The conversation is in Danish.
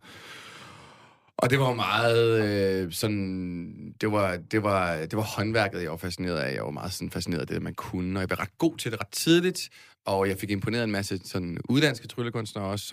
Og det var meget øh, sådan, det var, det, var, det var håndværket, jeg var fascineret af. Jeg var meget sådan fascineret af det, man kunne, og jeg blev ret god til det ret tidligt. Og jeg fik imponeret en masse sådan uddanske tryllekunstnere også,